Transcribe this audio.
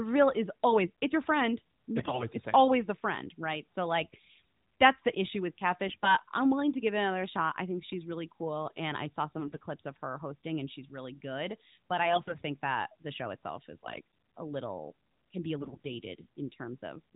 reveal is always it's your friend. It's always the it's same. always the friend, right? So like that's the issue with Catfish, but I'm willing to give it another shot. I think she's really cool. And I saw some of the clips of her hosting and she's really good. But I also think that the show itself is like a little, can be a little dated in terms of